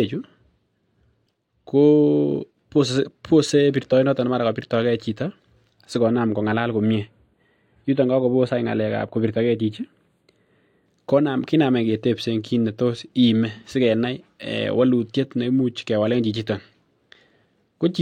chu kobose konam kong'alal komie akinam ketebsen kit netos iime sigenai, walutiet nemuche kewalen chichonto,